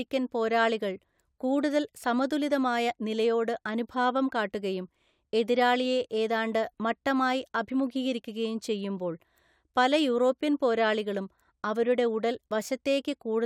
പോരാളികൾ കൂടുതൽ സമതുലിതമായ നിലയോട് അനുഭാവം കാട്ടുകയും എതിരാളിയെ ഏതാണ്ട് മട്ടമായി അഭിമുഖീകരിക്കുകയും ചെയ്യുമ്പോള്‍ പല യൂറോപ്യൻ പോരാളികളും അവരുടെ ഉടല്‍ വശത്തേക്ക് കൂടുതൽ